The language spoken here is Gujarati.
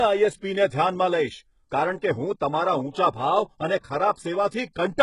આઈ.એસ.પી.ને ધ્યાનમાં લઈશ, કારણ કે હું તમારા ઊંચા ભાવ અને ખરાબ સેવાથી કંટાળ્યો